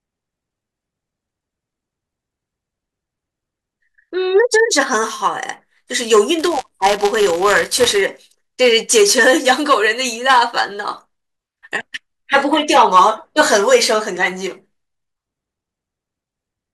嗯，那真的是很好哎，就是有运动还不会有味儿，确实这是解决了养狗人的一大烦恼，还不会掉毛，又很卫生很干净。